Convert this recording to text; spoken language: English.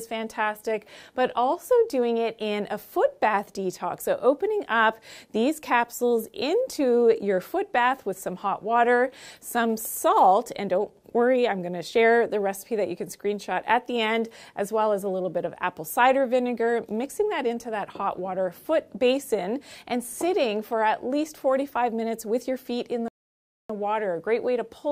fantastic, but also doing it in a foot bath detox. So, opening up these capsules into your foot bath with some hot water, some salt, and don't worry, I'm going to share the recipe that you can screenshot at the end, as well as a little bit of apple cider vinegar, mixing that into that hot water foot basin and sitting for at least 45 minutes with your feet in the water. A great way to pull